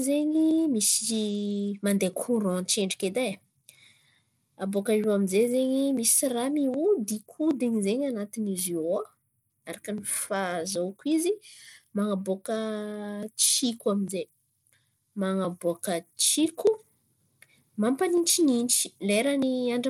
zen̈y misy mandeha koran tsendriky edy ai. Abôkà eo amin'jay zen̈y misy raha miodinkodin̈y zen̈y an̈atin̈y izy io ao, araka ny fahazahoako izy. Man̈aboaka tsiko amin'jay, man̈aboakà tsiko mampanintsinintsy lera kôa fa andra